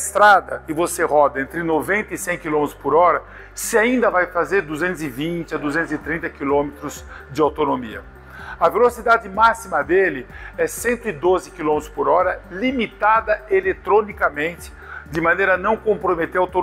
estrada e você roda entre 90 e 100 km por hora, você ainda vai fazer 220 a 230 km de autonomia. A velocidade máxima dele é 112 km por hora, limitada eletronicamente, de maneira a não comprometer a